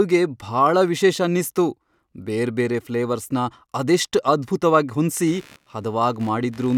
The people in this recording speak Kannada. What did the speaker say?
ಅಡುಗೆ ಭಾಳ ವಿಶೇಷ ಅನ್ನಿಸ್ತು, ಬೇರ್ಬೇರೆ ಫ್ಲೇವರ್ಸ್ನ ಅದೆಷ್ಟ್ ಅದ್ಭುತ್ವಾಗ್ ಹೊಂದ್ಸಿ ಹದವಾಗ್ ಮಾಡಿದ್ರೂಂದ್ರೆ